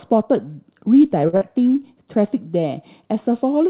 spotted redirecting traffic there as the fallen